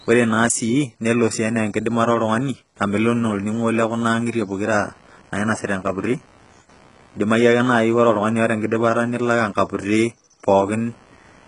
Ore na sii, nelo naa enaa enkidimata oltung'ani, nelo enaa olning'o lokunaang'itie pokira nainasita enkaputi. Idimayu ake nai Ore oltung'ani oota enkidimata nelak enkaputi pookin